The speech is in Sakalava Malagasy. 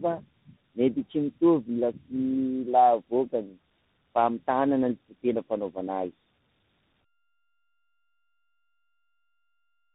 fa mety tsy mitovy ny la- laha avoakany fa amin'ny tanana no tena fanaovana azy.